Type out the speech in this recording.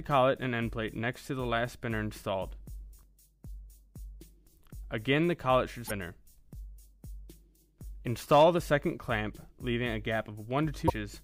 collet and end plate next to the last spinner installed. Again the collet should spinner. Install the second clamp, leaving a gap of 1 to 2 inches